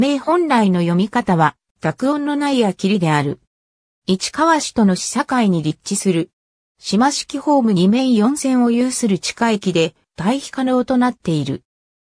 名本来の読み方は、濁音のない矢切である。市川市との市境に立地する。島式ホーム2面4線を有する地下駅で、対比可能となっている。